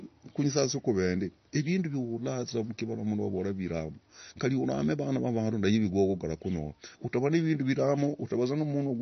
kuve ndi. vindu umahula mkivara nuvora virakurama. Kari niurume vana va vandu kari iwe virakuruma. Utave na munwa